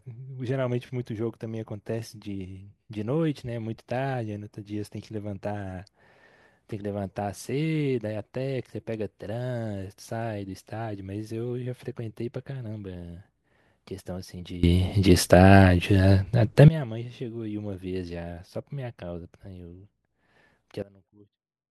geralmente muito jogo também acontece de, de noite, né? Muito tarde, aí no outro dia você tem que levantar, tem que levantar cedo, aí até que você pega trânsito, sai do estádio, mas eu já frequentei pra caramba questão assim de, de estádio. né? Até minha mãe já chegou aí uma vez já, só por minha causa, né? Eu, porque ela não curte.